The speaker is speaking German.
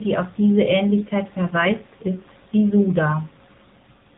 die auf diese Ähnlichkeit verweist, ist die Suda.